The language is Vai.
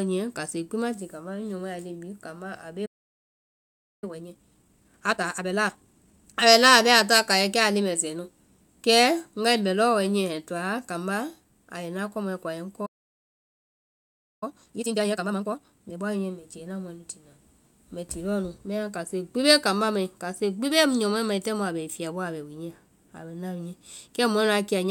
niyɛ, kase gbi ma ti kambá mai, ŋ nyɔmɔɛ a leŋ bhii, kambá a bee wɛɛ niyɛ, a táa laa abɛ laa, a bɛ laa a bɛ a kaiɛ hiŋi a ta leŋɛ nu. Kɛ́ɛ ŋgae ŋ bɛ lɔɔ wɛ niyɛ, ai toa kambá ai ŋna kɔ mɔɛ kɔ a yɛ ŋ kɔɔ, hiŋi zi ŋ tia niyɛ kambá ma ŋ kɔ, mbɛ bɔa niyɛ mbɛ jɛɛ ŋna mɔɛ nu tina, mbɛ ti lɔɔ nu, bɛmaã kase gbi bee kambá mai, kase gbi bee ŋ nyɔmɔɛ mai taaŋ mu a bɛ fiyabɔɔ a bɛ niyɛ. kɛ mɔɛ nuã kiya